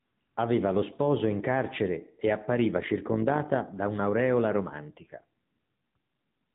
Aveva lo sposo in carcere e appariva circondata da un'aureola romantica.